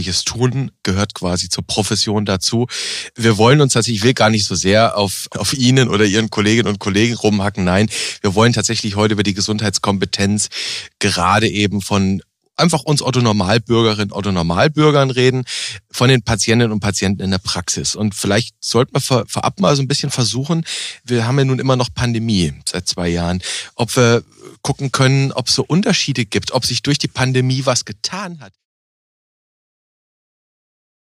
Tun, gehört quasi zur Profession dazu. Wir wollen uns tatsächlich, ich will gar nicht so sehr auf, auf Ihnen oder Ihren Kolleginnen und Kollegen rumhacken. Nein, wir wollen tatsächlich heute über die Gesundheitskompetenz gerade eben von einfach uns Autonormalbürgerinnen, Autonormalbürgern reden, von den Patientinnen und Patienten in der Praxis. Und vielleicht sollten wir vorab mal so ein bisschen versuchen, wir haben ja nun immer noch Pandemie seit zwei Jahren, ob wir gucken können, ob es so Unterschiede gibt, ob sich durch die Pandemie was getan hat. Vielleicht direkt mal der Blick